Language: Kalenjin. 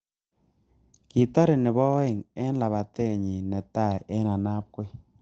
Kitare nebo aeng eng lapatetnyi netai eng ainabkoi